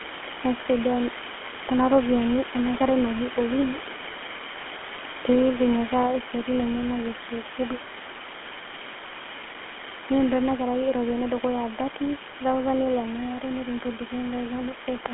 Naake isaidia kuna ropiani ena kerai naji owino piitinyikaa isiatin enyenak e sukuul. Inoto ena kerai iropiani edukuya thirty thousand, iyiolo eniare netum, twenty nine thousand five